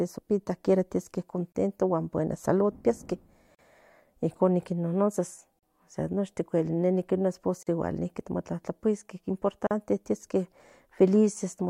tiasque contentos ne notas ni esposa importante tiasque felices